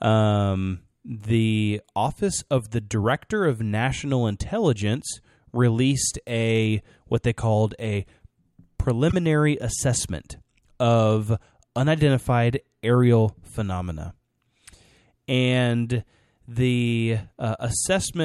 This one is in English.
um, the Office of the Director of National Intelligence released a what they called a preliminary assessment of unidentified aerial phenomena. And the uh, assessment